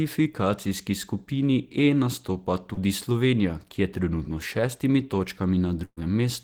kvalifikacijski skupini E nastopa tudi Slovenija, ki je trenutno s šestimi točkami na drugem mestu.